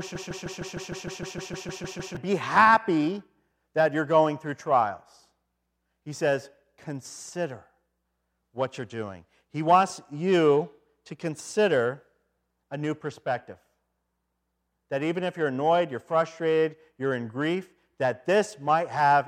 emotional be happy that you're going through trials. He says, consider what you're doing. He wants you to consider a new perspective. That even if you're annoyed, you're frustrated, you're in grief, that this might have